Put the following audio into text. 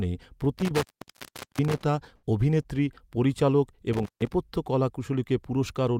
প্রতি অভিনেত্রী, পরিচালক নেপথ্য কলাকুশলীকে পুরস্কার ও